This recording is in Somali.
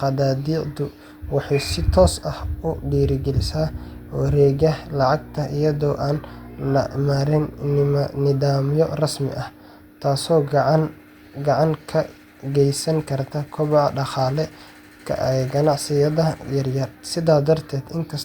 qadaadicdu waxay si toos ah u dhiirrigelisaa wareegga lacagta iyadoo aan la marin nidaamyo rasmi ah, taasoo gacan ka geysan karta kobaca dhaqaale ee ganacsiyada yaryar. Sidaas darteed, inkastoo